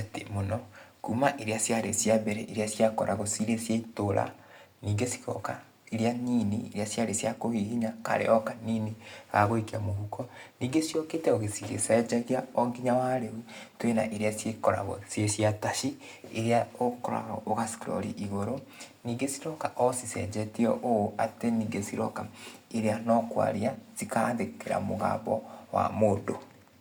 mũno kuma iria ciarĩ cia mbere iria ciakoragwo cirĩ cia itũra ningĩ cigoka iria nini iria ciarĩ cia kũhihinya karĩ o kanini ka gũikia mũhuko. Ningĩ ciũkĩte o cigĩcenjagia o nginya wa rĩu twĩ na iria cikoragwo ciĩ cia taci iria ũkoraga ũga scroll igũrũ, ningĩ ciroka o cicenjetie ũũ atĩ ningĩ ciroka iria no kwaria cikandĩkĩra mũgambo wa mũndũ.